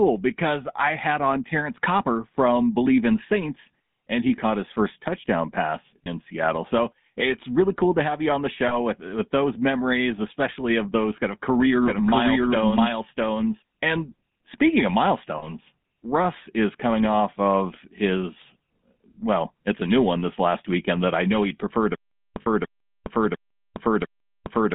cool because I had on Terrence Copper from Believe in Saints, and he caught his first touchdown pass in Seattle. So it's really cool to have you on the show with, with those memories, especially of those kind of career milestones. And speaking of milestones, Russ is coming off of his, well, it's a new one this last weekend that I know he'd prefer to